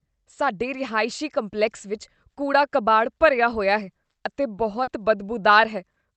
ਸਾਡੇ ਰਹਾਇਸ਼ੀ ਕੰਪਲੈਕਸ ਵਿੱਚ ਕੂੜਾ ਕਬਾੜ ਭਰਿਆ ਹੋਇਆ ਹੈ ਅਤੇ ਬਹੁਤ ਬਦਬੂਦਾਰ ਹੈ